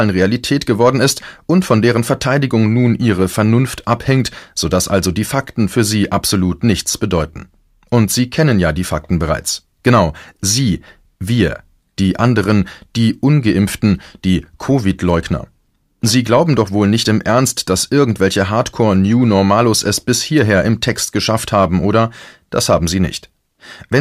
Realität geworden ist und von deren Verteidigung nun ihre Vernunft abhängt, sodass also die Fakten für sie absolut nichts bedeuten. Und Sie kennen ja die Fakten bereits. Genau, Sie, wir die anderen, die ungeimpften, die Covid-Leugner. Sie glauben doch wohl nicht im Ernst, dass irgendwelche Hardcore-New Normalus es bis hierher im Text geschafft haben, oder? Das haben sie nicht. Wenn